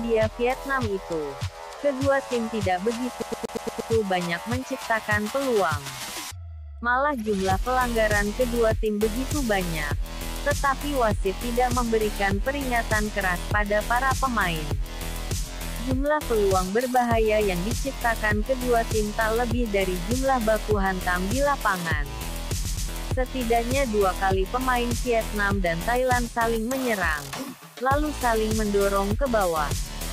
media Vietnam itu, kedua tim tidak begitu banyak menciptakan peluang. Malah jumlah pelanggaran kedua tim begitu banyak. Tetapi wasit tidak memberikan peringatan keras pada para pemain jumlah peluang berbahaya yang diciptakan kedua tim tak lebih dari jumlah baku hantam di lapangan. Setidaknya dua kali pemain Vietnam dan Thailand saling menyerang, lalu saling mendorong ke bawah.